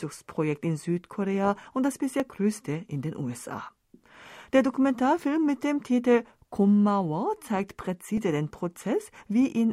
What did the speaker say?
in Südkorea und das bisher größte in den USA. Der Dokumentarfilm mit dem Titel Kummawa zeigt präzise den Prozess, wie in